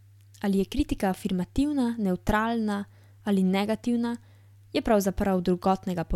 Ali je kritika afirmativna, nevtralna ali negativna, je pravzaprav drugotnega